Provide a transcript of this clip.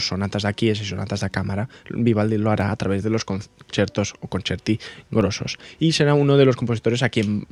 sonatas de aquí y sonatas de cámara, Vivaldi lo hará a través de los conciertos o concerti grosos y será uno de los compositores a quien